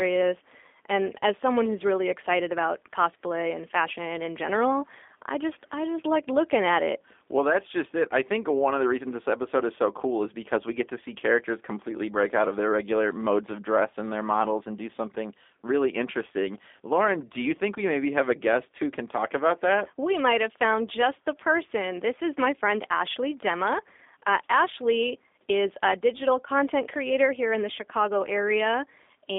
serious. And as someone who's really excited about cosplay and fashion in general, I just I just like looking at it. Well, that's just it. I think one of the reasons this episode is so cool is because we get to see characters completely break out of their regular modes of dress and their models and do something really interesting. Lauren, do you think we maybe have a guest who can talk about that? We might have found just the person. This is my friend Ashley Demma. Uh, Ashley is a digital content creator here in the Chicago area